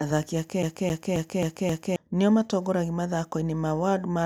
Athaki a Kenya nĩo matongoragia mathako-inĩ ma World